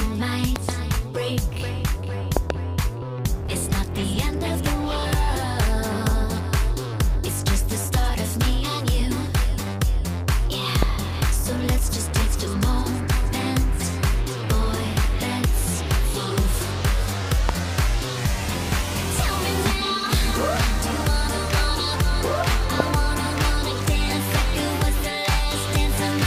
you might break